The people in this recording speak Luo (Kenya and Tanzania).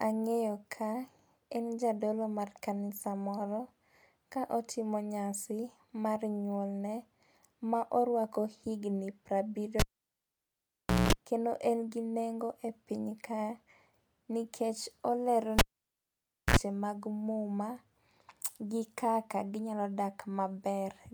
ang'eyo ka en jadolo mar kanisa moro .Ka otimo nyasi mar nyuolne ma orwako higni prabiryo Kendo en gi nengo e pinyka nikech olero weche mag muma gi kaka ginyalo dak maber